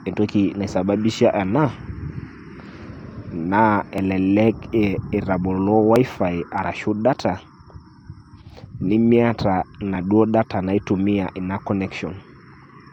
entoki naisababisha ena naa elelek itabolo wifi arashu data, nimiata naduo data naitumia ina connection.